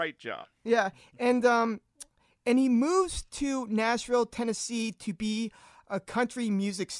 bright job. Yeah. And, um, and he moves to Nashville, Tennessee to be a country music